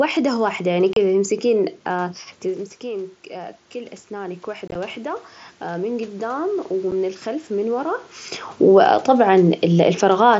واحدة واحدة، يعني كذا تمسكين تمسكين كل أسنانك واحدة واحدة، من جدام ومن الخلف من ورا، وطبعًا الفراعات